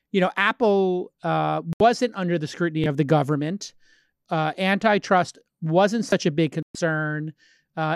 you know, Apple uh, wasn't under the scrutiny of the government. Uh, antitrust wasn't such a big concern. Uh,